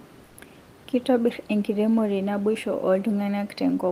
Kitobir enkiremore naboisho oltungana tenkop